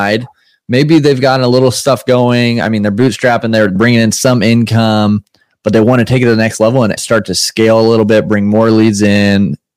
maybe they've gotten a little stuff going. I mean, they're bootstrapping, they're bringing in some income, but they want to take it to the next level and start to scale a little bit, bring more leads in